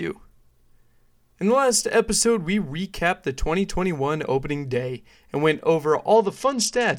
In the last episode, we recapped the 2021 opening day and went over all the fun stats